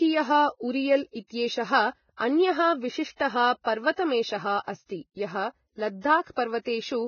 urial इत्येषः अन्यः विशिष्टः पर्वतमेषः अस्ति यः लद्दाख पर्वतेषु